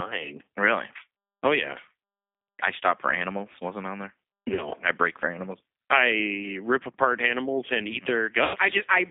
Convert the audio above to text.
flying. Really? Oh, yeah. I stopped for animals, wasn't on there? No. I break for animals? I rip apart animals and eat mm-hmm. their guts. I just I